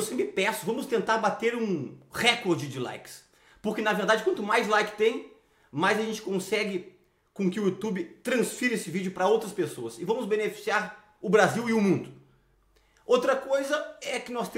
sempre peço, vamos tentar bater um recorde de likes. Porque na verdade, quanto mais like tem, mais a gente consegue com que o YouTube transfira esse vídeo para outras pessoas e vamos beneficiar o Brasil e o mundo. Outra coisa é que nós